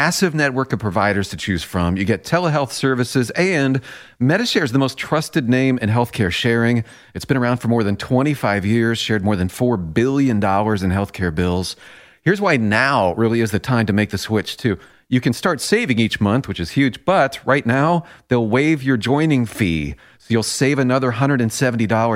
massive network of providers to choose from. You get telehealth services, and Medi-Share is the most trusted name in healthcare sharing. It's been around for more than 25 years, shared more than $4 billion in healthcare bills. Here's why now really is the time to make the switch, too. You can start saving each month, which is huge, but right now they'll waive your joining fee. So you'll save another $170